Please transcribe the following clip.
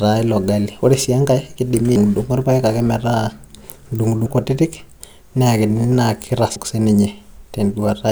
etaa ilo ng'ali ore sii enkae, kidimi aidong'o irpaek metaa dung'uung'ot ake kutitik, neekini naa kitasapuk sii ninye.